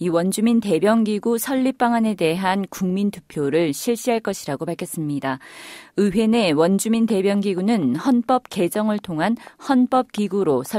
이 원주민 대변기구 설립 방안에 대한 국민투표를 실시할 것이다 것이라고 밝혔습니다. 의회 내 원주민 대변기구는 헌법 개정을 통한 헌법기구로